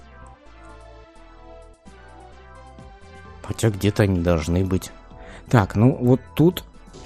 Хотя где-то они должны быть. Так, ну вот тут